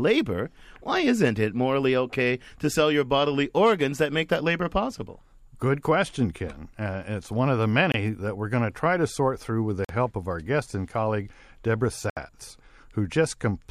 labor, why isn't it morally okay to sell your bodily organs that make that labor possible? Good question, Ken. Uh, it's one of the many that we're going to try to sort through with the help of our guest and colleague, Deborah Satz, who just